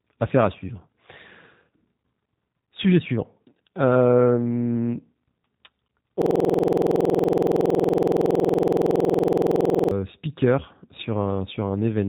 affaire à suivre. Sujet suivant. on speaker sur sur un